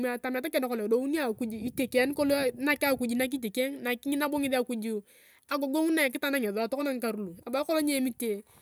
atamet keng nakolong edounio akuj itiekeng ani kolong naek akuj nak itiekeng naek nabo ngesi akuj agogoung na kitanangea sua ngikaru lu. Anibo kerai kolong nyiemite,